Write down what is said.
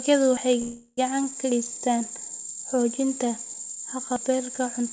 Dalagyadu waxay gacan ka geystaan ??xoojinta haqab-beelka cuntada